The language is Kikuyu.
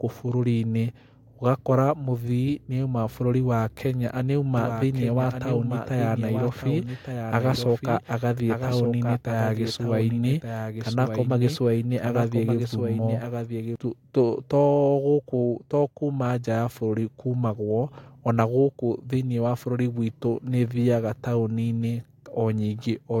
bũrũri-inĩ. Ũgakora mũthii nĩ auma thĩinĩ wa taũni ta ya Nairobi agacoka agathiĩ taũni-inĩ ta ya gĩcua-inĩ kana akauma gicua-inĩ agathiĩ gĩthumo. To kuma nja ya bũrũri kumagwo ona gũkũ thĩini wa bũrũri witũ nĩ ĩthiaga taũni-inĩ o nyingĩ o